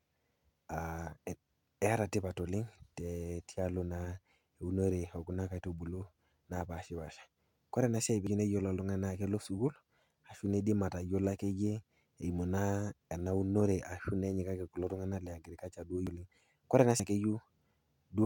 tipat oleng' te tialo naa e kuna kaitubulu napaashipasha. Kore ena siai peyiou neyiolou oltung'ani naa peelo alo sukuul, anaa pee eng'as ayiolou ake iyie eimu naa ena eunore ashu nenyikaki kulo tung'ana le agirikacha duo ake oleng'. Kore ena naa keyou